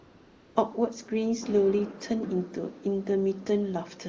awkward grins slowly turned into intermittent laughter